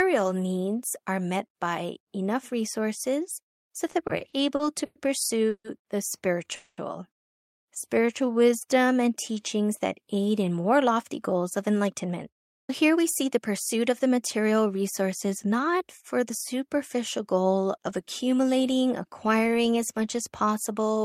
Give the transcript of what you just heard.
needs are met by enough resources so that we're able to pursue the spiritual. Spiritual wisdom and teachings that aid in more lofty goals of enlightenment. Here we see the pursuit of the material resources not for the superficial goal of accumulating, acquiring as much as possible,